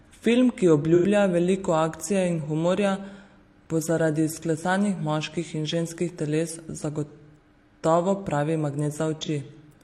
Film, ki obljublja veliko akcije in humorja, bo zaradi izklesanih moških in ženskih teles zagotovo pravi magnet za oči.